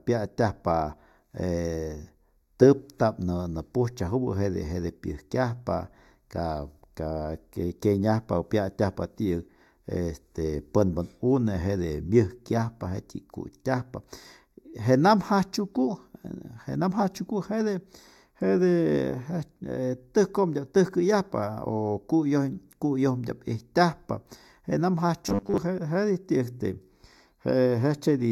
pya'tyajpa täptä'p nä nä pujtzyajupä jete jete pyäjkyjapa, ka ka kyenyajpa o pya'tyajpa ti'yäk este pänpän'une' jete myäjkyajpa jet'ji'k ku'tyajpa, je nam jajtzyuku' je nam jajtzyuku' jete jete je täjkomtya'p täjkäyajpa o ku'yoj kuyojmtya'p ijtyajpa, je nam jajtzyuku jete jetij ti'yäk este je jejtzyeti